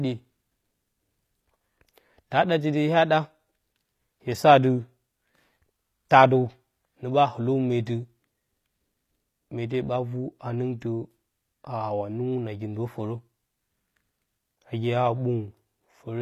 hwodye ta ɗati də hya ɗa, hye sa ati taa dəw nə ɓa fləw meete, meete ɓa vu ha-nɨngtɨ a awa, nɨngu nagi ndo fərə nagi ya ha a ɓəngə, fəre